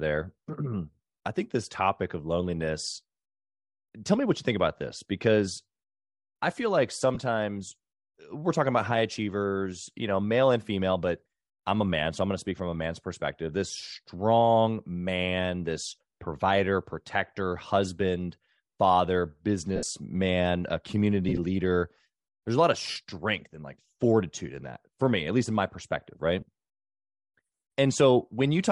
there. I think this topic of loneliness tell me what you think about this because I feel like sometimes uh, we're talking about high achievers, you know, male and female, but I'm a man, so I'm going to speak from a man's perspective. This strong man, this provider, protector, husband, father, businessman, a community leader. There's a lot of strength and like fortitude in that for me, at least in my perspective, right? And so when you talk